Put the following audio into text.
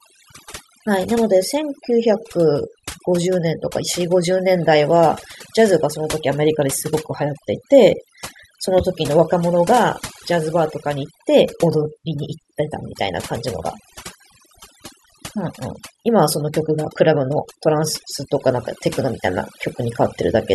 はい。なので、1950年とか4、50年代は、ジャズがその時アメリカですごく流行っていて、その時の若者がジャズバーとかに行って踊りに行ってたみたいな感じのがうんうん。今はその曲がクラブのトランスとかなんかテクノみたいな曲に変わってるだけ